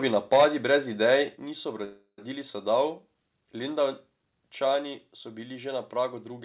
napadi brez idej niso obrodili sadov, Lendavčani so bili že na pragu druge